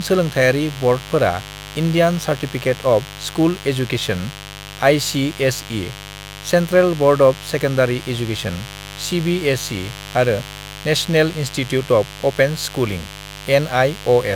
सोलोंथायारि बर्डफोरा Indian certificate of school education (ICSE.), central board of secondary education (CBSE.) आरो national institute of open schooling (NIOS.)."